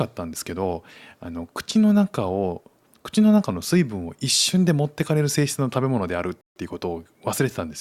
ったんですけど、あの、口の中を、口の中の水分を一瞬で持ってかれる性質の食べ物であるっていうことを忘れてたんです